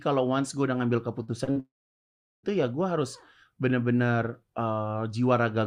kalau once gue udah ngambil keputusan ya gue harus benar-benar uh, eh, jiwa raga